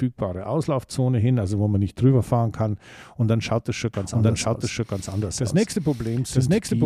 verfügbare Auslaufzone hin, also wo man nicht drüber fahren kann. Und dann schaut das schon ganz anders aus. Das nächste Problem sind die